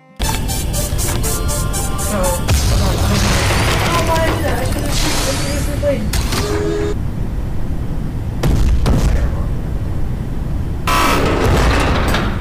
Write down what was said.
对。